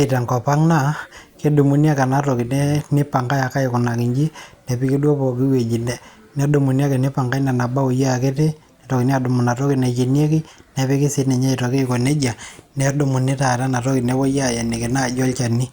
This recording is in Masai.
tenkopang naa kedumuni ake enatoki neipangae ake aikunaki inji, nepiki duo pooki wueji, nedumuni ake neipangae nena baoi akiti, neitokini aadumu inatoki naikenieki, nepiki sii ninye aitoki aikoneja, nedumuni taata inatoki nepoi aaeniki naaji olcheni,